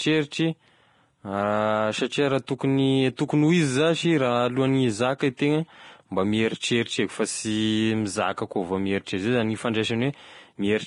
eritreritry satria raha tokony e tokony ho izy zash raha alohan'ny izaka itegna mba mieritreritry eky fa sy mizaka koa vao mieritreritry izay zany gn'ifandraisany hoe